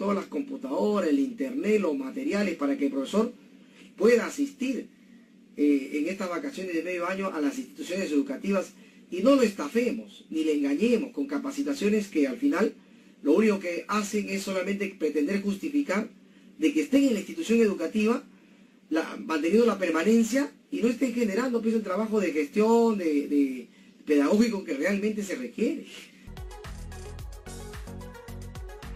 todas las computadoras, el internet, los materiales para que el profesor pueda asistir eh, en estas vacaciones de medio año a las instituciones educativas y no lo estafemos ni le engañemos con capacitaciones que al final lo único que hacen es solamente pretender justificar de que estén en la institución educativa manteniendo la permanencia y no estén generando pues, el trabajo de gestión, de pedagógico que realmente se requiere.